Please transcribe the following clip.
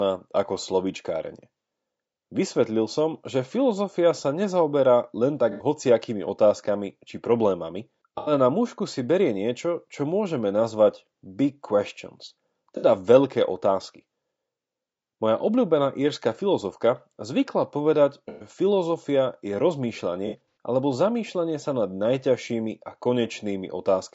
ako slovičkárenie. Vysvetlil som, že filozofia sa nezaoberá len tak hociakými otázkami či problémami, ale na mužku si berie niečo, čo môžeme nazvať big questions, teda veľké otázky. Moja obľúbená írska filozofka zvykla povedať, filozofia je rozmýšľanie, alebo zamýšľanie sa nad najťažšími a konečnými otázkami.